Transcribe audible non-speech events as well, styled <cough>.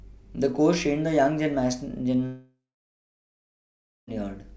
the coach trained the young <unintelligible> gymnast neared